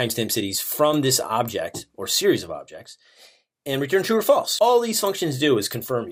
timestamp cities from this object or series of objects and return true or false. All these functions do is confirm